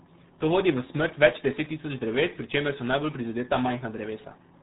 To vodi v smrt več deset tisoč dreves, pri čemer so najbolj prizadeta majhna drevesa.